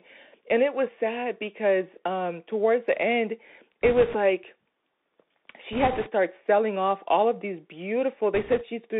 And it was sad because um, towards the end, it was like she had to start selling off all of these beautiful. They said she threw